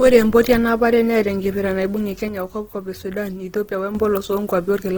Ore empoti enapare neeta enkipirta naibungia Kenya o Kopkop Sudan, Ethiopia wemoplos oonguapi olkila